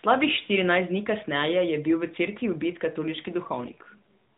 Slabih štirinajst dni kasneje je bil v cerkvi ubit katoliški duhovnik.